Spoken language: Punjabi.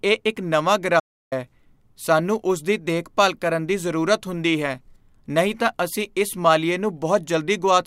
ਇਹ ਇੱਕ ਨਵਾਂ ਗ੍ਰਾਹਕ ਹੈ, ਸਾਨੂੰ ਉਸ ਦੀ ਦੇਖਭਾਲ ਕਰਨ ਦੀ ਜ਼ਰੂਰਤ ਹੁੰਦੀ ਹੈ ਨਹੀਂ ਤਾਂ ਅਸੀਂ ਇਸ ਮਾਲੀਏ ਨੂੰ ਬਹੁਤ ਜਲਦੀ ਗੁਆ